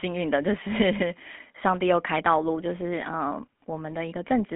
幸运的就是 上帝又开道路，就是呃，我们的一个正直